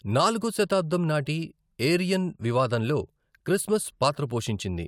నాలుగో శతాబ్దం నాటి ఏరియన్ వివాదంలో క్రిస్మస్ పాత్ర పోషించింది.